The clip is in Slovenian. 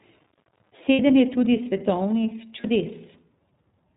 Sedem je tudi svetovnih čudes.